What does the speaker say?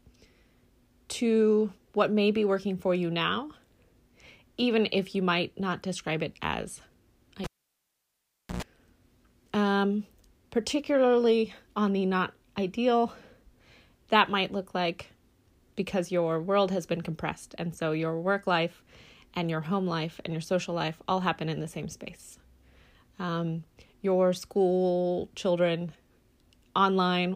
to what may be working for you now even if you might not describe it as Um, particularly on the not ideal, that might look like because your world has been compressed, and so your work life and your home life and your social life all happen in the same space. Um, your school children online